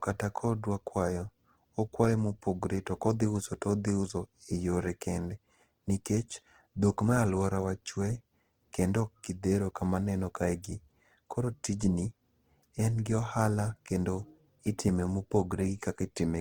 kata kodwa kwayo, okwaye mopogore, to kodhi uso to odhi uso e yore kende nikech, dhok ma alworawa chuwe, kendo ok gidhero kama aneno kaegi. Koro tijni, en ni ohala kendo itime mopogre gi kaka itime